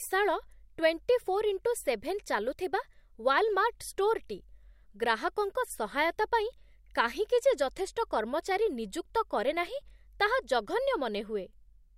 ବିଶାଳ twenty four into seven ଚାଲୁଥିବା ୱାଲ୍‌ମାର୍ଟ୍ ଷ୍ଟୋର୍‌ଟି ଗ୍ରାହକଙ୍କ ସହାୟତା ପାଇଁ କାହିଁକି ଯେ ଯଥେଷ୍ଟ କର୍ମଚାରୀ ନିଯୁକ୍ତ କରେନାହିଁ, ତାହା ଜଘନ୍ୟ ମନେହୁଏ।